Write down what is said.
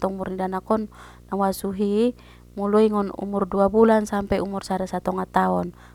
mantong umur ni danakon na uasuhi muloi ngon umur dua bulan sampe umur sada satonga taon